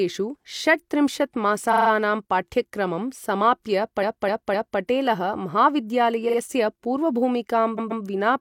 षट्त्रिंशत् मासानां पाठ्यक्रमं समाप्य पटेलः, महाविद्यालयस्य पूर्वभूमिकां विनापि